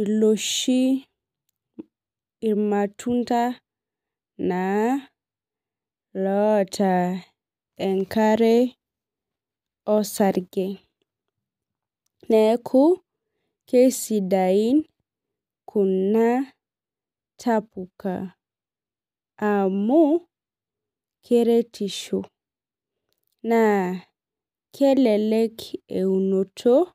iloshi ormatunda naa loota enkare orsage. Neeku keisidain kulo tapuka amu keretisho naa kelelek eunoto